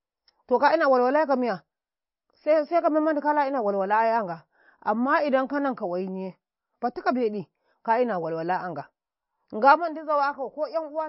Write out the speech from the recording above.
to ka ina walwalai ka miya se seka memmandi, kala ina walwalaye an nga amma idan ka nanka qwayimye fati ka beɗi ka ina walwala anga, ngamandi zawakau ko